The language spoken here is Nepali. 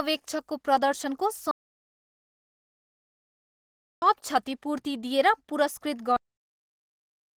पर्यवेक्षकको प्रदर्शनको थप क्षतिपूर्ति दिएर पुरस्कृत गर्न